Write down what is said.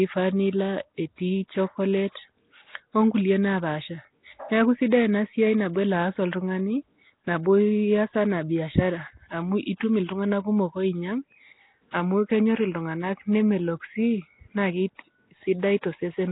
vanilla, eti chocolate o nkulie napaasha. Neeku sidai ena siai nabo elo aas oltung'ani, nabo ias anaa biashara amu itum iltung'anak kumok oinyang' amu kenyor iltung'anak, nemelok sii naake sidai to sesen